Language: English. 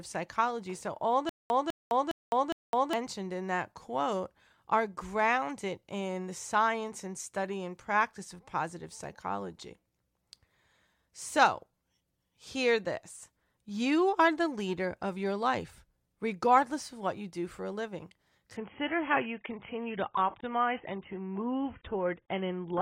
psychology. So, all those mentioned in that quote are grounded in the science and study and practice of positive psychology. So, hear this you are the leader of your life, regardless of what you do for a living. Consider how you continue to optimize and to move toward an